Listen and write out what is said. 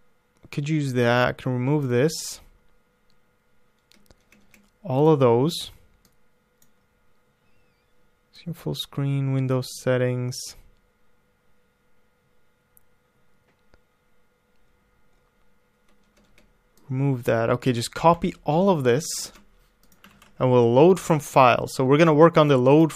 could use that. I can remove this. All of those full screen, Windows settings. Remove that. Okay, just copy all of this and we'll load from file. So we're going to work on the load